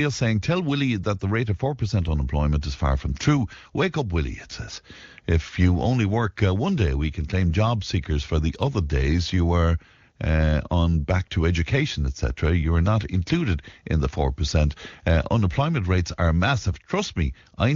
else saying, tell Willie that the rate of 4% unemployment is far from true. Wake up, Willie, it says. If you only work uh, one day a week and claim job seekers for the other days, you are. Uh, on back to education, etc., you are not included in the 4%. Uh, unemployment rates are massive. Trust me, I